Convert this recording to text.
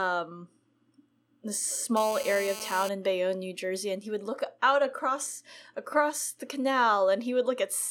um this small area of town in Bayonne, New Jersey, and he would look out across across the canal and he would look at